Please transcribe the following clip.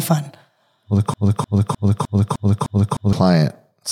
fun. Well, the cool client, so